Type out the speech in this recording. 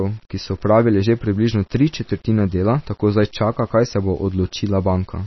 ki so opravili že približno tri četrtine dela, tako zdaj čaka, kaj se bo odločila banka.